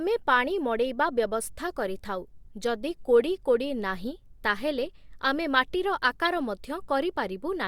ଆମେ ପାଣି ମଡ଼େଇବା ବ୍ୟବସ୍ଥା କରିଥାଉ, ଯଦି କୋଡ଼ି କୋଡ଼ି ନାହିଁ ତାହେଲେ ଆମେ ମାଟିର ଆକାର ମଧ୍ୟ କରିପାରିବୁ